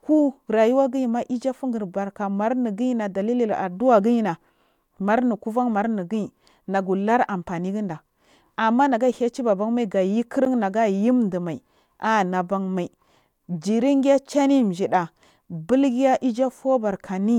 akurayu wagima iju mar inigi adalilin addua inukivan amma nahai ciba ban mai gayi kir aburnagayin dumai anabam amai jiri gaceni jadda bulgiya ija fubarkaniyi